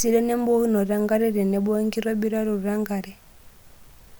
Esidano embukokinoto enkare tenebo wenkitobiraroto enkare.